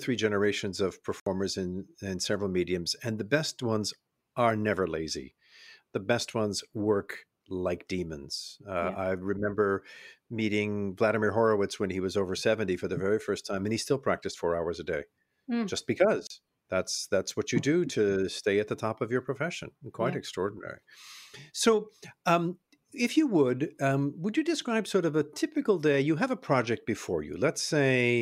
three generations of performers in in several mediums, and the best ones are never lazy. The best ones work like demons. Uh, yeah. I remember meeting Vladimir Horowitz when he was over seventy for the mm-hmm. very first time, and he still practiced four hours a day, mm. just because that's that's what you do to stay at the top of your profession. Quite yeah. extraordinary. So, um, if you would, um, would you describe sort of a typical day? You have a project before you. Let's say